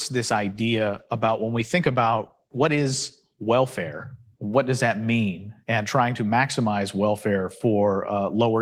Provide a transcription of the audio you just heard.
this idea about when we think about what is welfare, what does that mean? And trying to maximize welfare for uh, lower